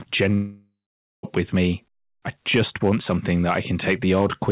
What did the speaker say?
generally with me. I just want something that I can take the odd quick